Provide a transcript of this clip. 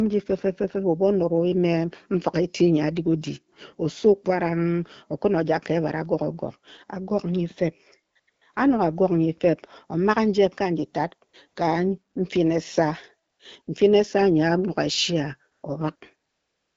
nji fefe feb ebhu onora o yim e nfihk eti nyi adig o di, osu kparang, okhin ojak ka ebhat a goga ogog, a gog nji feb. Anog a gog nji feb, o maghe nji eka, nji tat ka nfin esa. Nfin esa anyi anog a shia, obhak,